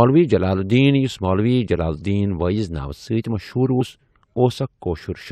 مولوی جَلال الدیٖن یُس مولوی جَلال الدیٖن وٲعِظ ناو سٟتؠ مَشہوٗر اوس، اوس اَکھ کٲشُر